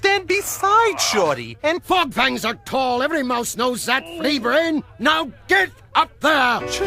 stand beside Shorty and. Fog Fangs are tall. Every mouse knows that, flea brain. Now get up there!